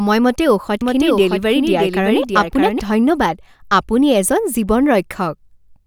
সময়মতে ঔষধখিনিৰ ডেলিভাৰী দিয়াৰ কাৰণে আপোনাক ধন্যবাদ। আপুনি এজন জীৱন ৰক্ষক।